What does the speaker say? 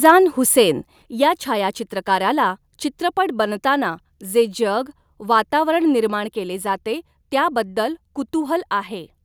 फझान हुसेन या छायाचित्रकाराला चित्रपट बनताना जे जग, वातावरण निर्माण केले जाते, त्याबद्दल कुतूहल आहे.